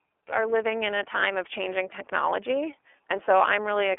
are living in a time of changing technology. And so I'm really